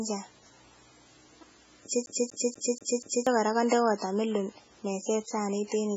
kora konde watermelon meset sanit en